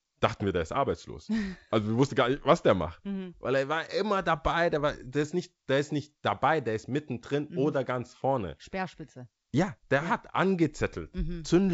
dachten wir, der ist arbeitslos. Also wir wussten gar nicht, was der macht. Mhm. Weil er war immer dabei, der, war, der, ist nicht, der ist nicht dabei, der ist mittendrin mhm. oder ganz vorne. Speerspitze. Ja, der ja. hat angezettelt, mhm. zündelt